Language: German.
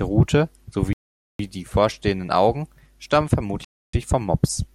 Rute sowie die vorstehenden Augen stammen vermutlich vom Mops.